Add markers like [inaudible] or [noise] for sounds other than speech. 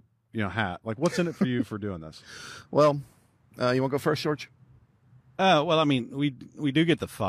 you know hat like what's in it for you for doing this [laughs] well uh, you want to go first george uh, well, I mean, we we do get the fun